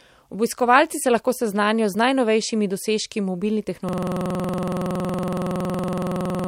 Obiskovalci se lahko seznanijo z najnovejšimi dosežki v mobilni tehnologiji, povezljivost.